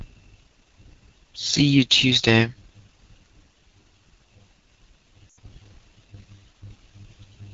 See you Tuesday!